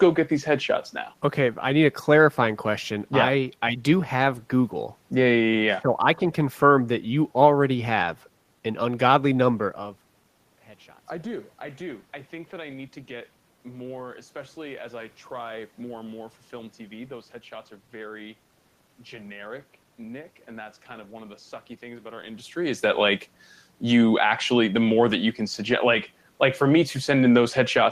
go get these headshots now? Okay, I need a clarifying question. Yeah. I I do have Google. Yeah, yeah, yeah. So I can confirm that you already have an ungodly number of headshots. I do. I do. I think that I need to get more, especially as I try more and more for film TV, those headshots are very generic, Nick. And that's kind of one of the sucky things about our industry is that like you actually the more that you can suggest like like for me to send in those headshots